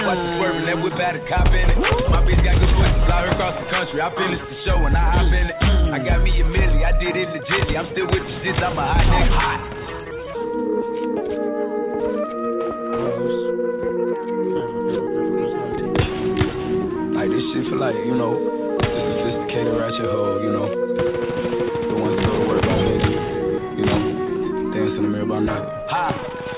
watched it swerving. That whip had a cop in it. My bitch got good pussy, fly her across the country. I finished the show and I hop in it. Mm. I got me a milli, I did it legitly. I'm still with the shits, I'm a hot nigga. Hot. Like this shit for like, you know, the sophisticated ratchet hole, you know. in the mirror by night. Ha!